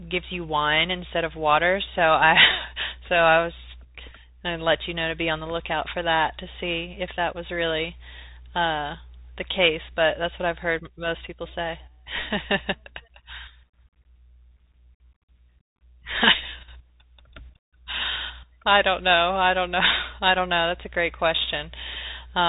gives you wine instead of water. So I, so I was going to let you know to be on the lookout for that to see if that was really uh, the case. But that's what I've heard most people say. I don't know. I don't know. I don't know. That's a great question.